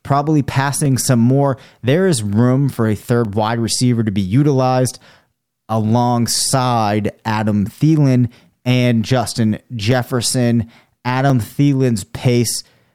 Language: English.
Probably passing some more. There is room for a third wide receiver to be utilized alongside Adam Thielen and Justin Jefferson. Adam Thielen's pace